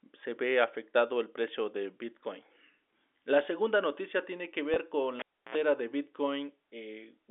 se ve afectado el precio de Bitcoin. La segunda noticia tiene que ver con cartera de Bitcoin eh,